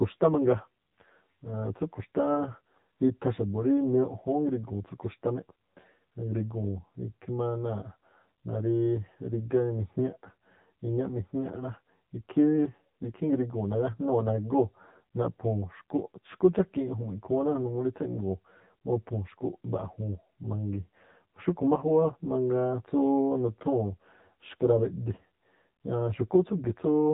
ku̱xtá mangaa, aan tsú ku̱xtá itha xa̱bu̱ rí miruꞌjun ú ngrigo̱o̱ tsú ku̱xtá méꞌ, ngriguu̱n ikhí má náa̱ꞌ náa̱ ríí rígá rí nijñáꞌ iñáꞌ mijñá rá ikhí ngriguu̱n nagájnúu̱ nagóo̱ naꞌphuu̱n xkúꞌ, xkú chákiinꞌ ju̱mu̱ꞌ ikhúún rá numuu rí tséꞌnguu̱n óphuu̱n xkuꞌ mba̱ꞌjuu̱n mangiin. Xúꞌkhu̱ má júwá mangiin tsú nuthúu̱n xka̱ra̱beꞌdi aan xu̱kúꞌ tsúgi̱ꞌ tsúú.